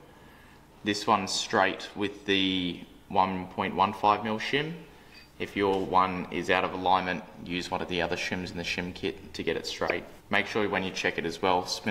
This one's straight with the one15 mil shim if your one is out of alignment, use one of the other shims in the shim kit to get it straight. Make sure when you check it as well, spin